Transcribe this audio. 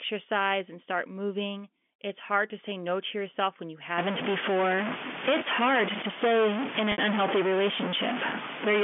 exercise and start moving. It's hard to say no to yourself when you haven't before. It's hard to stay in an unhealthy relationship where your